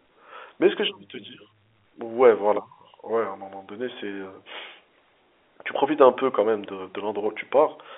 Mais ce que j'ai envie de te dire... Ouais, voilà. Ouais, à un moment donné, c'est... euh, Tu profites un peu quand même de, de l'endroit où tu pars.